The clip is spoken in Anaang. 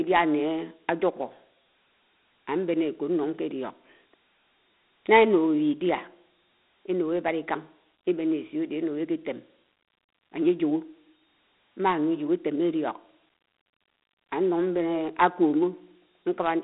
Idiá né ajúko, ábene áko nu̱n ké liók nná elóhó eẃi Idiá, enúk ebálá Ikán ebéne esío áde enúk ekétém ańye ajohò, amànù Ijòhò etéme eliók. anún Mbén akóm̱o njámá